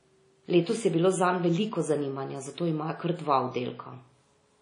Letos je bilo zanj veliko zanimanja, zato imajo kar dva oddelka.